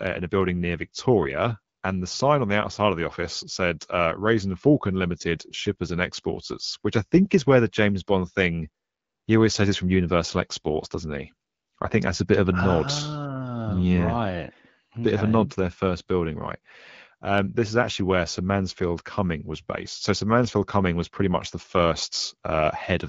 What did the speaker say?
uh, in a building near Victoria, and the sign on the outside of the office said uh, "Rasen Falcon Limited, Shippers and Exporters," which I think is where the James Bond thing. He always says it's from Universal Exports, doesn't he? I think that's a bit of a nod. Ah, yeah. Right. Okay. Bit of a nod to their first building, right? Um, this is actually where Sir Mansfield Cumming was based. So Sir Mansfield Cumming was pretty much the first uh, head of